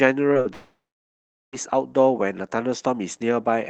general there place outdoor when a thunderstorm is nearby